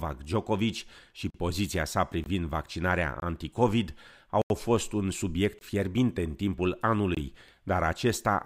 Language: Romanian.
Djokovic și poziția sa privind vaccinarea anticovid au fost un subiect fierbinte în timpul anului, dar acesta